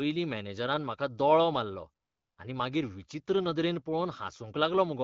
पयलीं मॅनेजरान म्हाका दोळो मारलो आनी मागीर विचित्र नदरेन पळोवन हांसूंक लागलो मुगो.